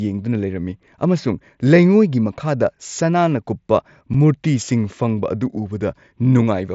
ꯌꯦꯡꯗꯨꯅ ꯂꯩꯔꯝꯃꯤ ꯑꯃꯁꯨꯡ ꯂꯩꯉꯣꯏꯒꯤ ꯃꯈꯥꯗ ꯁꯅꯥꯅ ꯀꯨꯞꯄ ꯃꯨꯔꯇꯤꯁꯤꯡ ꯐꯪꯕ ꯑꯗꯨ ꯎꯕꯗ ꯅꯨꯡꯉꯥꯏꯕ